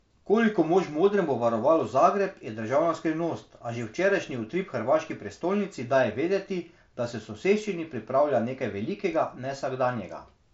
Koliko mož v modrem bo varovalo Zagreb, je državna skrivnost, a že včerajšnji utrip v hrvaški prestolnici daje vedeti, da se v soseščini pripravlja nekaj velikega, nevsakdanjega.